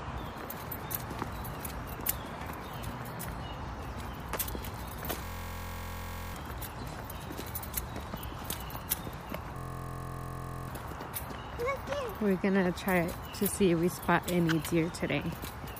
We're gonna try to see if we spot any deer today.